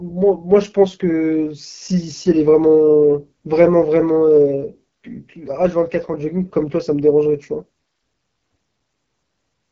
moi, moi, je pense que si, si elle est vraiment, vraiment, vraiment euh, H24 en jogging, comme toi, ça me dérangerait, tu vois.